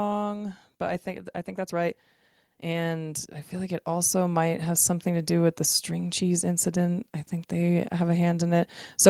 wrong, but I think I think that's right. And I feel like it also might have something to do with the string cheese incident. I think they have a hand in it. So